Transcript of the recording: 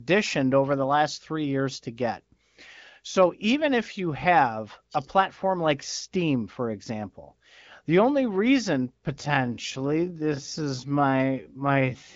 conditioned over the last three years to get. So even if you have a platform like Steam, for example, the only reason potentially this is my my